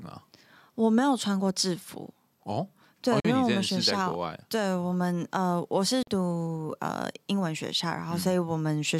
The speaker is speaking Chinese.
吗？我没有穿过制服哦，对，为你们在是在国外。对我们呃，我是读呃英文学校，然后所以我们学